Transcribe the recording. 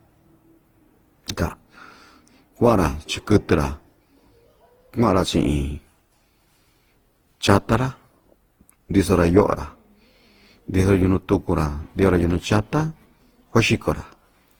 ta kua'an‑ra chi'in kɨtɨ‑ra kua'an‑ra chi'in chata‑ra ndiso‑ra yo'o‑ra ndiso‑ra yunu tuku‑ra ndiso‑ra yunu chatá kuaxiko‑ra